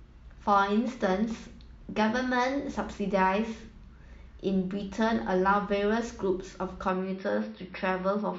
for instance government subsidies in Britain allow various groups of commuters to travel for